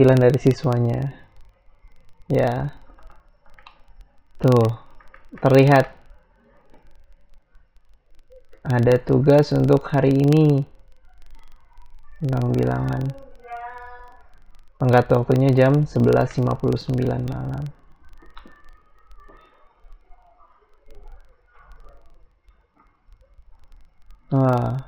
tampilan dari siswanya ya tuh terlihat ada tugas untuk hari ini tentang bilangan tenggat waktunya jam 11.59 malam Wah,